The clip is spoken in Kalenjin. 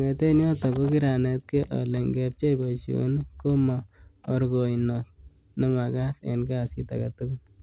Kongeten yoton ko kiranetge, ale ingemchei boisionik ko mo orkoinot nemakat en kasit agetugul.